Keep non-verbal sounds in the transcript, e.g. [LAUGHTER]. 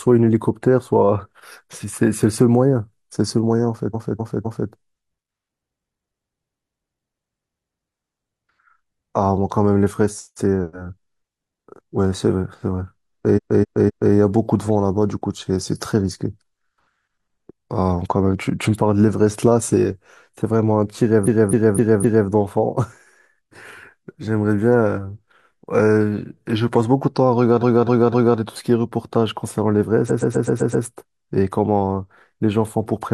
soit un hélicoptère, soit [LAUGHS] c'est c'est c'est le seul moyen. C'est le seul moyen en fait. Ah, bon, quand même, les fraises, c'est... euh, Ouais, c'est vrai, c'est vrai. Et il y a beaucoup de vent là-bas, du coup, c'est c'est très risqué. Ah, quand même, tu, tu me parles de l'Everest là, c'est c'est vraiment un petit rêve d'enfant. [LAUGHS] J'aimerais bien... euh, euh, je passe beaucoup de temps à regarder tout ce qui est reportage concernant l'Everest et comment euh, les gens font pour